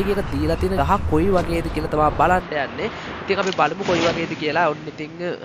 එක දීලතින ගහ කොයි වගේද කියලතවා බලන්ඩ යන්නේ ඉතින් අපි බලමු කොයි වගේද කියලා ඔන්න ඉතිං